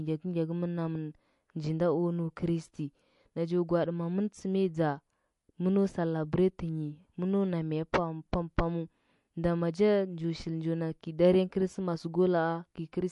ngyakɚ ngya gɚmɚn namɚn njinda o nɚu kristi na jo gwaaɗi mamɚn tsɚm lya dza mɚno celebrate nyin mɚno namiya pam pam pamɚu, nda maja njo shil njo na daren krismas go laa gɚi